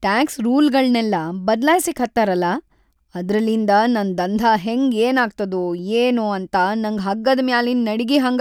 tax ರೂಲ್ಗಳ್ನೆಲ್ಲಾ ಬದ್ಲಾಯ್ಸ್ಲಿಕ್ ಹತ್ತಾರಲಾ, ಅದ್ರಲಿಂದ ನನ್‌ ದಂಧಾ ಹೆಂಗ್ ಏನಾಗ್ತದೋ ಏನೋ ಅಂತ ನಂಗ ಹಗ್ಗದ್ ಮ್ಯಾಲಿನ್‌ ನಡಿಗಿ